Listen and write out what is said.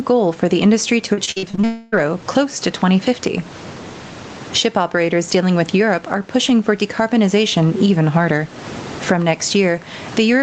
goal for the industry to achieve net zero close to 2050. Ship operators dealing with Europe are pushing for decarbonization even harder. From next year, the